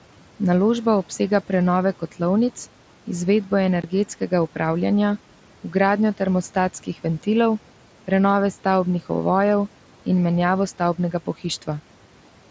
Naložba obsega prenove kotlovnic, izvedbo energetskega upravljanja, vgradnjo termostatskih ventilov, prenove stavbnih ovojev in menjavo stavbnega pohištva.